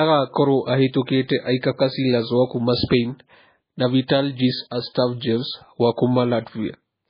agaakorũo ahĩtũkĩte Iker Casillas wa kuuma Spain na Vitalijs Astafjevs wa kuuma Latvia.